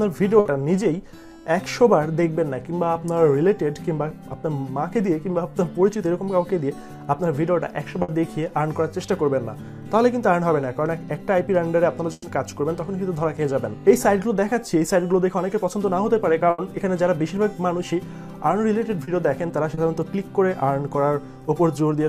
ভিডিওটা নিজেই একশো বার দেখবেন না কিংবা আপনার রিলেটেড কিংবা আপনার মাকে দিয়ে কিংবা আপনার পরিচিত এরকম কাউকে দিয়ে আপনার ভিডিওটা একশো বার দেখিয়ে আর্ন করার চেষ্টা করবেন না তাহলে কিন্তু আর্ন হবে না কারণ একটা আইপির আন্ডারে আপনারা যখন কাজ করবেন তখন কিন্তু ধরা খেয়ে যাবেন এই সাইটগুলো দেখাচ্ছি এই সাইটগুলো দেখে অনেকে পছন্দ না হতে পারে কারণ এখানে যারা বেশিরভাগ মানুষই আর্ন রিলেটেড ভিডিও দেখেন তারা সাধারণত ক্লিক করে আর্ন করার ওপর জোর দিয়ে